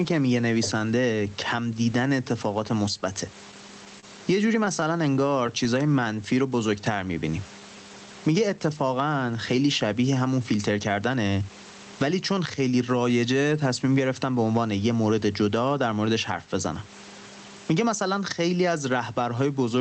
که میگه نویسنده کم دیدن اتفاقات مثبته یه جوری مثلا انگار چیزای منفی رو بزرگتر میبینیم میگه اتفاقا خیلی شبیه همون فیلتر کردنه ولی چون خیلی رایجه تصمیم گرفتم به عنوان یه مورد جدا در موردش حرف بزنم میگه مثلا خیلی از رهبرهای بزرگ